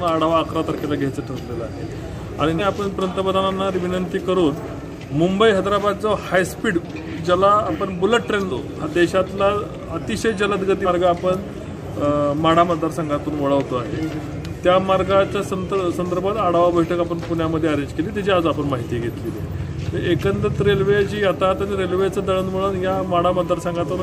आढावा अकरा तारखेला घ्यायचं ठरलेलं आहे आणि आपण पंतप्रधानांना विनंती करून मुंबई हैदराबाद जो हायस्पीड ज्याला आपण बुलेट ट्रेन हा देशातला अतिशय जलदगती मार्ग आपण माढा मतदारसंघातून वळवतो आहे त्या मार्गाच्या संत संदर्भात आढावा बैठक आपण पुण्यामध्ये अरेंज केली त्याची आज आपण माहिती घेतली आहे एकंदरीत रेल्वे जी आता आणि रेल्वेचं दळणवळण या माढा मतदारसंघातून